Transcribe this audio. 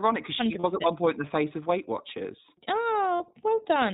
ironic because she 100%. was at one point the face of Weight Watchers. Oh, well done.